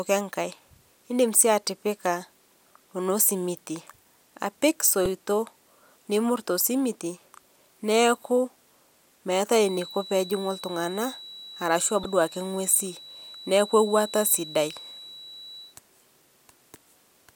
enkai indim sii atipika enesimiti apik isoito nimur tosimiti neaku metii eneiko pejing'u iltung'anak woo ng'uesi neaku ewuata sidai